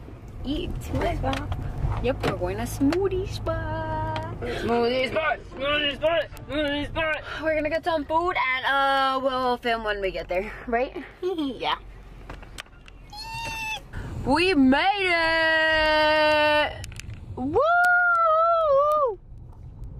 eat smoothie yep we're going to smoothie spot smoothie spot smoothie spot smoothie spot we're gonna get some food and uh we'll film when we get there right yeah we made it Woo!